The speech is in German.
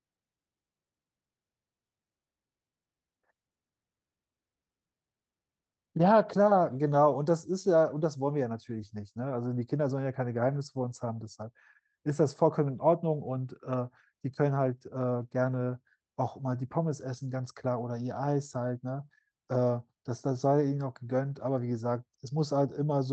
Ja, klar, genau. Und das ist ja, und das wollen wir ja natürlich nicht. Ne? Also die Kinder sollen ja keine Geheimnisse vor uns haben, deshalb ist das vollkommen in Ordnung und äh, die können halt äh, gerne auch mal die Pommes essen, ganz klar, oder ihr Eis halt, ne? Äh, das, das sei ihnen auch gegönnt, aber wie gesagt, es muss halt immer so